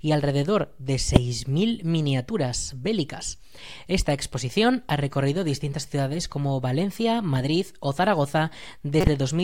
y alrededor de 6.000 miniaturas bélicas. Esta exposición ha recorrido distintas ciudades como Valencia, Madrid o Zaragoza desde